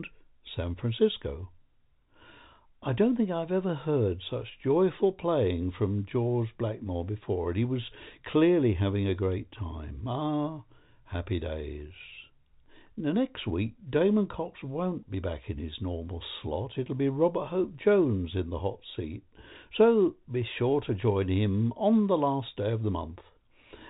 San Francisco. I don't think I've ever heard such joyful playing from George Blackmore before, and he was clearly having a great time. Ah, happy days. The next week, Damon Cox won't be back in his normal slot. It'll be Robert Hope Jones in the hot seat. So be sure to join him on the last day of the month.